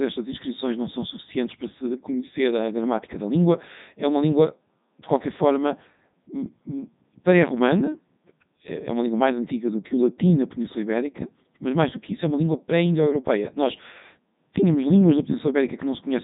estas inscrições não são suficientes para se conhecer a gramática da língua. É uma língua, de qualquer forma, pré-romana, é uma língua mais antiga do que o latim na Península Ibérica, mas mais do que isso, é uma língua pré-indo-europeia. Nós tínhamos línguas da Península Ibérica que não se conhecem